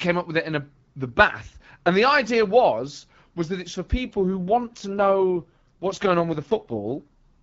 came up with it in a, the bath. And the idea was was that it's for people who want to know what's going on with the football.